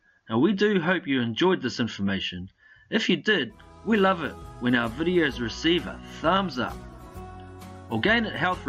Now we do hope you enjoyed this information. If you did, we love it when our videos receive a thumbs up. Organic Health